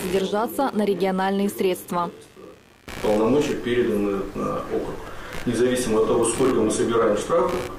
содержаться на региональные средства. Полномочия переданы на округ. Независимо от того, сколько мы собираем штрафов,